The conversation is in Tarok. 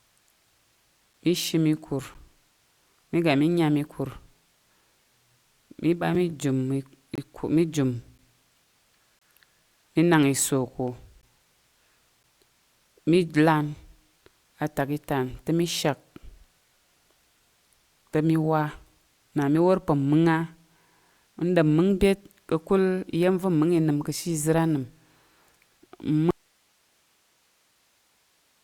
mi shem ikur, mi ga mi nyam ikur, mi ɓa mi jum mi nak iso ko, mi lan, atak i tan te mi shak te mi wa. Na mi i wor pa̱ mmung á n ɗom mmung byet ka̱kul iya̱m va̱ mmung i əm ka̱ she izər anəm. Mmung